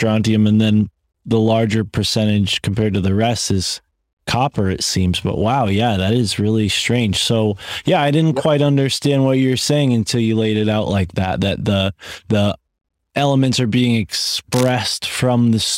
strontium and then the larger percentage compared to the rest is copper it seems but wow yeah that is really strange so yeah i didn't quite understand what you're saying until you laid it out like that that the the elements are being expressed from the